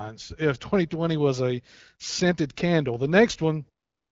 If 2020 was a scented candle, the next one,